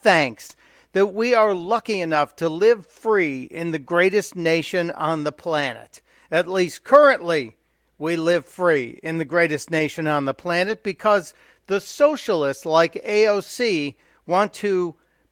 thanks that we are lucky enough to live free in the greatest nation on the planet. At least currently, we live free in the greatest nation on the planet because the socialists like AOC want to